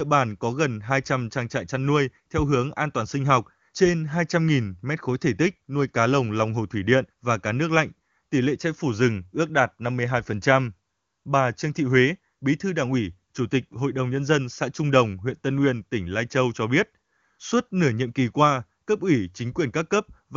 bàn có gần 200 trang trại chăn nuôi theo hướng an toàn sinh học, trên 200.000 mét khối thể tích nuôi cá lồng lòng hồ thủy điện và cá nước lạnh, tỷ lệ che phủ rừng ước đạt 52%. Bà Trương Thị Huế, Bí thư Đảng ủy, Chủ tịch Hội đồng Nhân dân xã Trung Đồng, huyện Tân Uyên, tỉnh Lai Châu cho biết, suốt nửa nhiệm kỳ qua, cấp ủy, chính quyền các cấp và